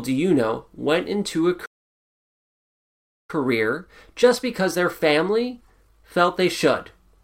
do you know went into a career just because their family felt they should?